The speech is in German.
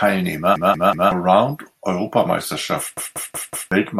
Teilnehmer an Allround-Europameisterschaften,